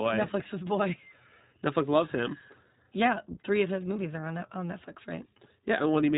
boy. Netflix's boy. Netflix loves him. Yeah, three of his movies are on on Netflix, right? Yeah, and when he made